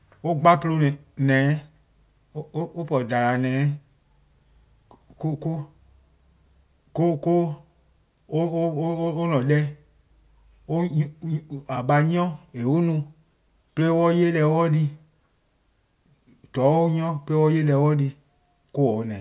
or 'gba pluh :ne 'o, or po :dhala: :ne 'o. or-a deh :a :baa' nyi-or 'de or 'ye-a deh or di-a, 'toror' or 'mui-or 'de or 'ya-a deh or 'di-a or-a' 'o :ne